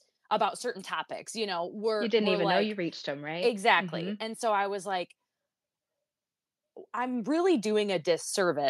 about certain topics, you know, were you didn't were even like, know you reached them, right? Exactly. Mm-hmm. And so I was like, I'm really doing a disservice